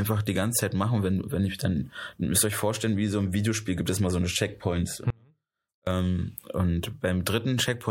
einfach die ganze Zeit machen, wenn, wenn ich dann, müsst ihr euch vorstellen, wie so im Videospiel gibt es mal so eine Checkpoints. Ne? Ähm, und beim dritten Checkpoint,